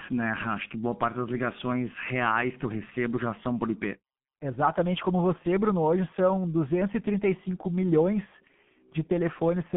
né, acho que boa parte das ligações reais que eu recebo já são por IP. Exatamente como você, Bruno, hoje são 235 milhões de telefones